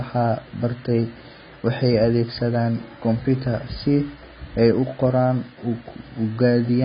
wax bartay waxay adeegsadaan computer si ay u qoraan, u kaydiyaan,